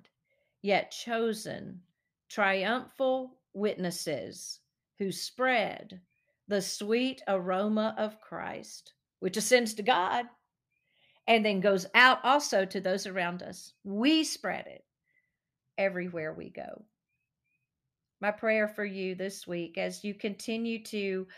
yet chosen, triumphal witnesses who spread the sweet aroma of Christ, which ascends to God and then goes out also to those around us. We spread it everywhere we go. My prayer for you this week as you continue to